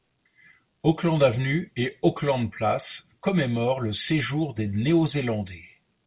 L’Auckland Avenue et Auckland Place commémorent le séjour des Néo-Zélandais.